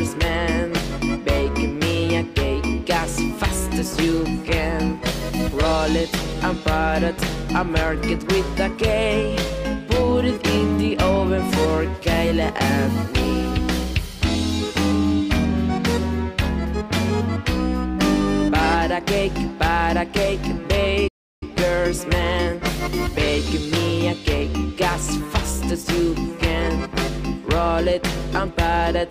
man Bake me a cake as fast as you can Roll it and pat it and mark it with a K Put it in the oven for Kayla and me But a cake, but a cake baker's man Bake roll it and pat it